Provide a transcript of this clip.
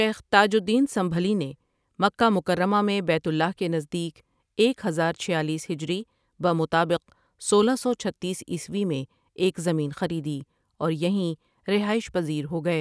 شیخ تاج الدین سنبھلی نے مکہ مکرمہ میں بیت اللہ کے نزدیک ایک ہزار چھیالیس ہجری بمطآبق سولہ سو چھتیس عیسوی میں ایک زمین خریدی اور یہیں رہائش پزیر ہو گئے۔